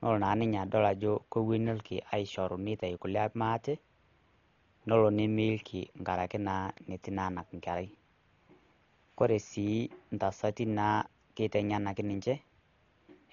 neton naa ninye adol kewueni ilkin meishorita kule maate nelo nemeu ilki enkaraki naa eitu anak enkerai. Kore sii intasati naa keiteng'enaki ninche